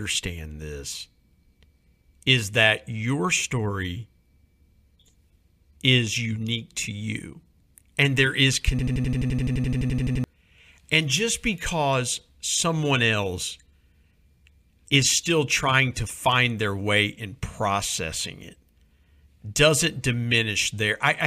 understand this is that your story is unique to you and there is connective And just because someone else is still trying to find their way in processing it doesn't diminish their I, I